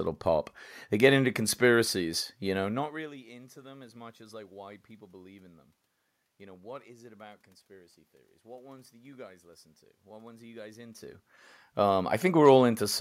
little pop. They get into conspiracies, you know, not really into them as much as like why people believe in them. You know, what is it about conspiracy theories? What ones do you guys listen to? What ones are you guys into? Um, I think we're all into